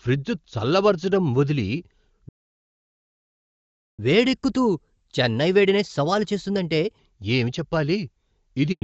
Fridge చల్లబరచడం వదిలి వేడెక్కుతూ చెన్నై వేడినే సవాలు చేస్తుందంటే ఏమి చెప్పాలి! ఇది నేనెప్పుడూ ఊహించలేదు!